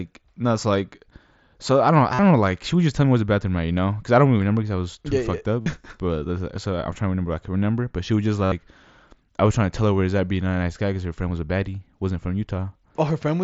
like, no, it's like, so I don't, know, I don't know, like she would just tell me where's the bathroom at, you know? Because I don't really remember because I was too yeah, fucked yeah. up. But so I'm trying to remember I can remember. But she was just like, I was trying to tell her where is that being not a nice guy because her friend was a baddie, wasn't from Utah. Oh, her friend was